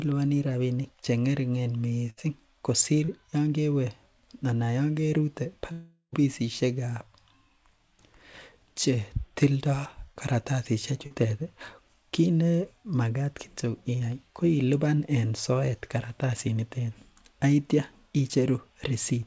ilubani rabinik che ng'ering'en missing kosir Yoon kewe anan Yoon kerute baga ofisisiekab chetildo kartasisiek chuton ih kit ne magat kityo iyai ko iluban en soet ih, kartasit nitet ih aitia icheru eicept